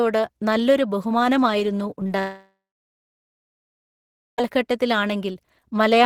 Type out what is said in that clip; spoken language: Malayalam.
നല്ലൊരു ബഹുമാനമായിരുന്നു കാലഘട്ടത്തിലാണെങ്കിൽ മലയാള